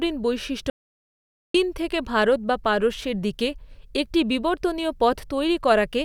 বৈশিষ্ট্যগুলি, চীন থেকে ভারত বা পারস্যের দিকে একটি বিবর্তনীয় পথ তৈরি করাকে,